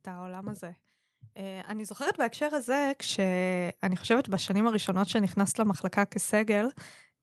את העולם הזה. Uh, אני זוכרת בהקשר הזה, כשאני חושבת בשנים הראשונות שנכנסת למחלקה כסגל, um,